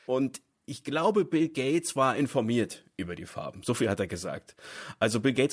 Und ich glaube, Bill Gates war informiert über die Farben. So viel hat er gesagt. Also Bill Gates